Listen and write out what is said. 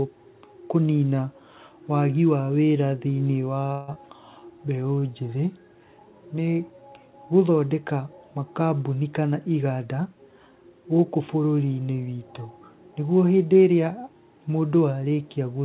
kũnina wagi wa wĩra thĩiniĩ wa mbeũ njĩthĩ, nĩ gũthondeka makambuni kana iganda gũkũ bũrũri-inĩ witũ. Nĩguo hĩndĩ ĩrĩa mũndũ arĩkia